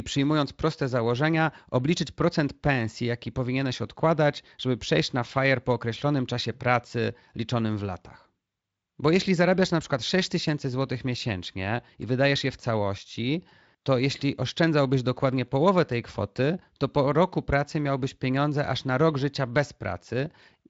przyjmując proste założenia, obliczyć procent pensji, jaki powinieneś odkładać, żeby przejść na FIRE po określonym czasie pracy liczonym w latach. Bo jeśli zarabiasz na przykład 6000 zł miesięcznie i wydajesz je w całości, to jeśli oszczędzałbyś dokładnie połowę tej kwoty, to po roku pracy miałbyś pieniądze aż na rok życia bez pracy